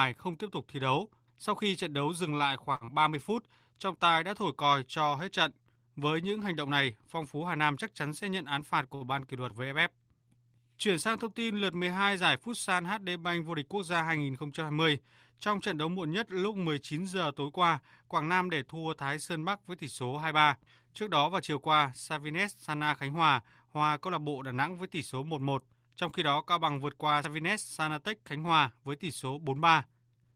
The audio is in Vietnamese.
không tiếp tục thi đấu. Sau khi trận đấu dừng lại khoảng 30 phút, trọng tài đã thổi còi cho hết trận. Với những hành động này, Phong Phú Hà Nam chắc chắn sẽ nhận án phạt của ban kỷ luật VFF. Chuyển sang thông tin lượt 12 giải Futsal HD Bank vô địch quốc gia 2020. Trong trận đấu muộn nhất lúc 19 giờ tối qua, Quảng Nam để thua Thái Sơn Bắc với tỷ số 2-3 Trước đó vào chiều qua, Savines Sana Khánh Hòa hòa câu lạc bộ Đà Nẵng với tỷ số 1-1. Trong khi đó, Cao Bằng vượt qua Savines Sanatech Khánh Hòa với tỷ số 4-3.